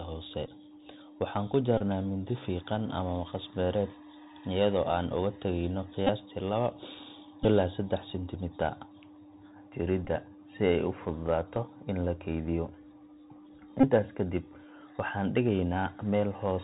hoose. Waxaan ku jarnaa mindi fiiqan ama maqas beereed, iyadoo aan uga tageyno qiyaastii lawo ilaa seddax centimeter jirida si ay u fududaato in la kaydiyo. Intaas ka dib, waxaan dhigeynaa meel hoos